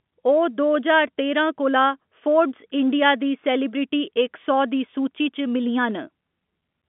ओह्‌‌ दो ज्हार तेरां कोला फोर्ब्स इंडिया दी सेलिब्रिटी इक सौ दी सूची च मिलियां न।